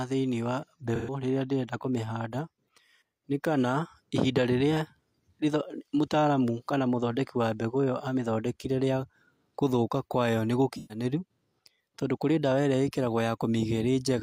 thĩinĩ wa mbegũ rĩrĩa ndĩrenda kũmĩhanda nĩ kana, ihinda rĩrĩa kana mũtaaramu kana mũthondeki wa mbegũ ĩyo athondekire gũthũka kwayo nĩgũkinyanĩru tondũ kũrĩ dawa ĩrĩa ĩigagwo kũmĩiga ĩrĩ njega,